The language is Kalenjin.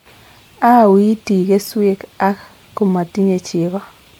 auuiiti keswek ak komatinyei chego